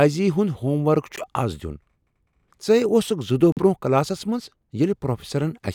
ریاضی ہنٛد home work چھ از دین؟ ژٕ ہے اوسکھ زٕ دۄہ برٛونٛہہ کلاسس منٛز ییٚلہ پرٛوفیسرن